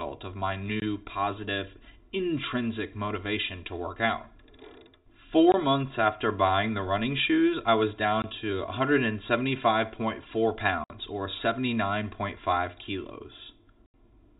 result of my new positive intrinsic motivation to work out. Four months after buying the running shoes, I was down to 175.4 pounds or 79.5 kilos.